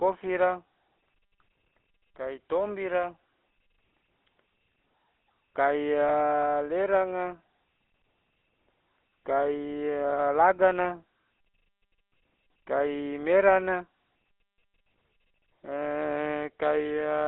kofi ra, kai tombi ra, kai a lerang a, kai a lagan a, kai meran a, e kai a